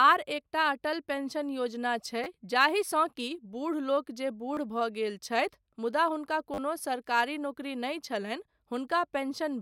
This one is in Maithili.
आर एकटा अटल पेंशन योजना छै जाहिसँ कि बूढ लोक जे बूढ भऽ गेल छथि मुदा हुनका कोनो सरकारी नौकरी नहि छलनि, हुनका पेंशन